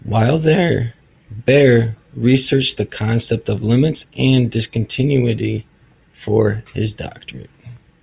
While there, Baire researched the concept of limits and discontinuity for his doctorate.